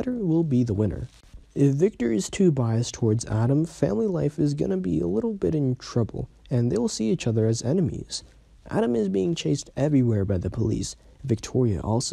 will be the winner. If Victor is too biased towards Adam, family life is gonna be a little bit in trouble and they will see each other as enemies. Adam is being chased everywhere by the police. Victoria also